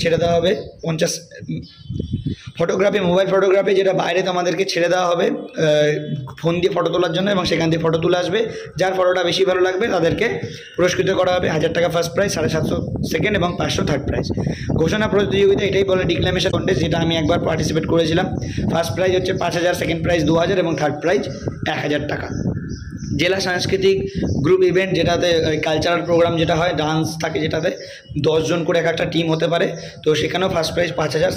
ছেড়ে দেওয়া হবে পঞ্চাশ ফটোগ্রাফি মোবাইল ফটোগ্রাফি যেটা বাইরে তোমাদেরকে ছেড়ে দেওয়া হবে ফোন দিয়ে ফটো তোলার জন্য এবং সেখান দিয়ে ফটো তুলে আসবে যার ফটোটা বেশি ভালো লাগবে তাদেরকে পুরস্কৃত করা হবে হাজার টাকা ফার্স্ট প্রাইজ সাড়ে সাতশো সেকেন্ড এবং পাঁচশো থার্ড প্রাইজ ঘোষণা প্রতিযোগিতা এটাই বলে ডিক্লামেশন কন্টেস্ট যেটা আমি একবার পার্টিসিপেট করেছিলাম ফার্স্ট প্রাইজ হচ্ছে পাঁচ হাজার সেকেন্ড প্রাইজ দু হাজার এবং থার্ড প্রাইজ এক হাজার atacando. জেলা সাংস্কৃতিক গ্রুপ ইভেন্ট যেটাতে ওই কালচারাল প্রোগ্রাম যেটা হয় ডান্স থাকে যেটাতে দশজন করে এক একটা টিম হতে পারে তো সেখানেও ফার্স্ট প্রাইজ পাঁচ হাজার